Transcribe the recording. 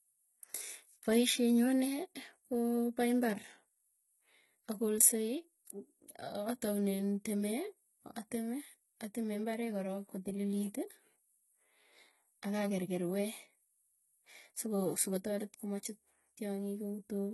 Poisyyet nyuu anee koo po imbarr, akolsei ataunen temee, ateme. Ateme imbare korok kotililit. Akaker kerwee sukoo sukotaret komachut tiong'iik, kou tugaa